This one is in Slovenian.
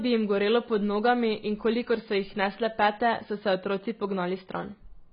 bi jim gorelo pod nogami in kolikor so jih nesle pete, so se otroci pognali stran.